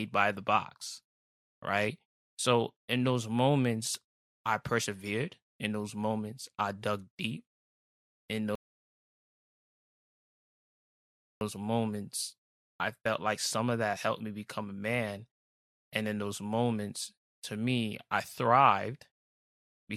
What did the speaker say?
by the box, right? So in those moments, I persevered. In those moments, I dug deep. In those moments, I felt like some of that helped me become a man. And in those moments, to me, I thrived